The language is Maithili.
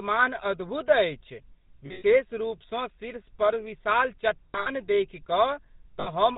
निर्माण अद्भुत अछि, विशेष रूपसँ शीर्षपर विशाल चट्टान देखि कऽ तऽ हम